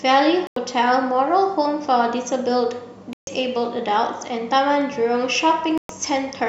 Value Hotel Moral Home for Dispute Disabled Adults and Taman Jurong Shopping Centre